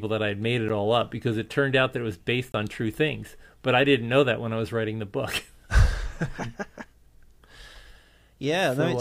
that I had made it all up because it turned out that it was based on true things. But I didn't know that when I was writing the book. yeah, so, no, it's.